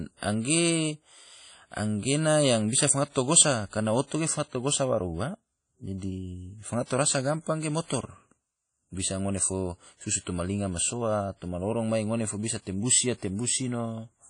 anggena yang bisa fangato gosa, karna oto ge fangato gosa waro ua, dadi fangato rasa gampang ge motor, bisa ngone fo susu toma linga ma soa, toma lorong me ngone fo bisa tembus ia, tembus ino.